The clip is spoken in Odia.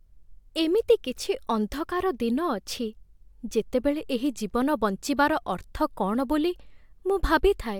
ଏମିତି କିଛି ଅନ୍ଧକାର ଦିନ ଅଛି ଯେତେବେଳେ ଏହି ଜୀବନ ବଞ୍ଚିବାର ଅର୍ଥ କ'ଣ ବୋଲି ମୁଁ ଭାବିଥାଏ।